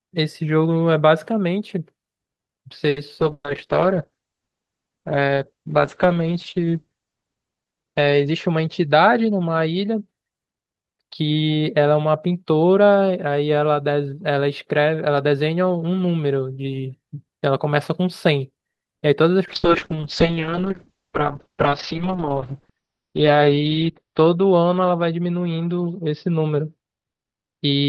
Esse jogo é basicamente, não sei se você soube da história, é basicamente é, existe uma entidade numa ilha que ela é uma pintora, aí ela, des- ela escreve, ela desenha um número de, ela começa com cem E aí todas as pessoas com 100 anos pra para cima morrem. E aí todo ano ela vai diminuindo esse número.